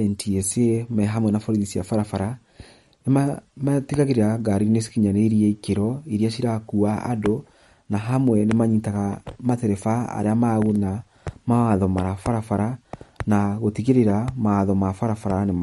NTSA, me hamwe na borithi cia barabara, nĩ matigagĩrĩra ngari nĩ cikinyanĩirie ikĩro iria cirakua andũ, na hamwe nĩ manyitaga matereba arĩa marauna mawatho ma barabara na gũtigĩrĩra mawatho ma barabara nĩ